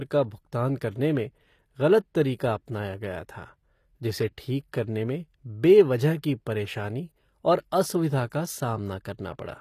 का भुगतान करने में गलत तरीका अपनाया गया था, जिसे ठीक करने में बेवजह की परेशानी और असुविधा का सामना करना पड़ा।